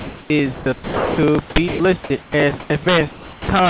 is the time to be listed as advanced